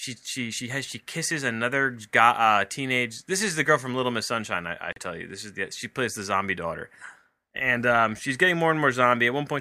she she she has she kisses another guy, uh, teenage. This is the girl from Little Miss Sunshine. I, I should tell you. This is the she plays the zombie daughter, and um, she's getting more and more zombie. At one point,